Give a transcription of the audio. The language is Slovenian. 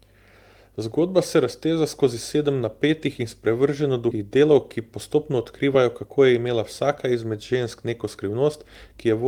Zgodba se razteza skozi sedem napetih in sprevrženo delov, ki postopno odkrivajo, kako je imela vsaka izmed žensk neko skrivnost, ki je